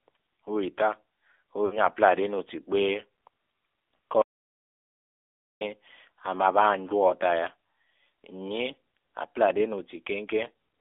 wel'ta, onyi. apla dei nuchi kpe. Kor ame abah jeor taya. inyi apla dei nuchi kpe kpe.